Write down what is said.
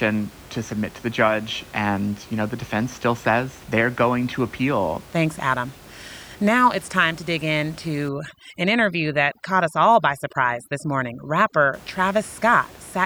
to submit to the judge. And, you know, the defense still says they're going to appeal. Thanks, Adam. Now it's time to dig into an interview that caught us all by surprise this morning. Rapper Travis Scott sat